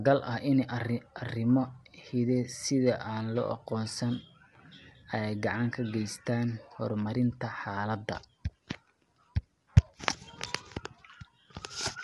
ah in arrimo hidde-side aan la aqoonsan ay gacan ka geystaan ​​horumarinta xaaladda.